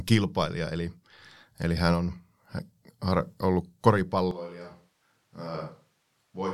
kilpailija. Eli, eli hän on ollut koripalloilija,